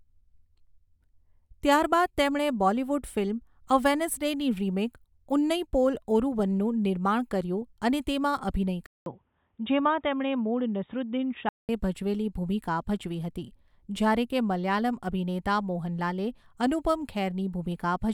ત્યારબાદ તેમણે Bollywood film 'a વેનઝડે'ની રિમેક 'ઉન્નઇપોલ ઓરુવન'નું નિર્માણ કર્યું અને તેમાં અભિનય કર્યો, જેમાં તેમણે મૂળ નસીરુદ્દીન શાહે ભજવેલી ભૂમિકા ભજવી હતી, જ્યારે કે મલયાલમ અભિનેતા મોહનલાલે અનુપમ ખેરની ભૂમિકા